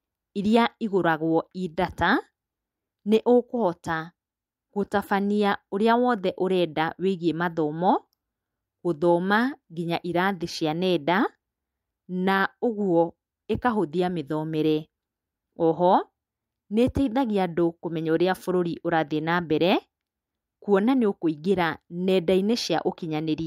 iria igũragwo i ndata, nĩ ũkũhota gũtabania ũrĩa wothe ũrenda wĩgiĩ mathomo, gũthoma nginya irathi cia nenda, na ũguo ĩkahũthia mĩthomere. O ho nĩ ĩteithagia andũ kũmenya ũrĩa bũrũri ũrathiĩ na mbere, kuona nĩ ũkũingĩra nenda-inĩ cia ũkinyanĩria